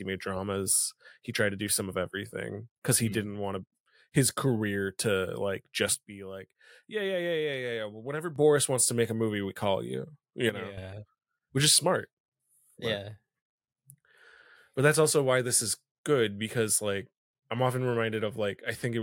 made dramas. He tried to do some of everything because he mm. didn't want to his career to like just be like, yeah, yeah, yeah, yeah, yeah, yeah. Well, whenever Boris wants to make a movie, we call you. You know, yeah. which is smart. But, yeah, but that's also why this is good because like I'm often reminded of like I think it